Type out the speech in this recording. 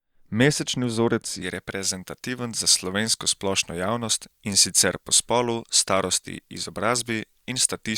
Mesečni vzorec je reprezentativen za slovensko splošno javnost, in sicer po spolu, starosti, izobrazbi in